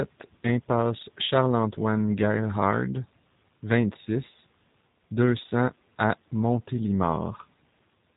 impasse Charles-Antoine Gailhard, vingt-six, deux cents à Montélimar